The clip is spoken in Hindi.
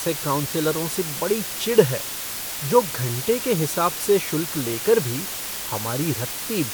ऐसे काउंसलरों से बड़ी चिढ़ है जो घंटे के हिसाब से शुल्क लेकर भी हमारी रत्ती